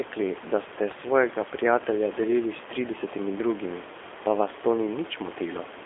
rekli, da ste svojega prijatelja delili s tridesetimi drugimi, pa vas to ni nič motilo?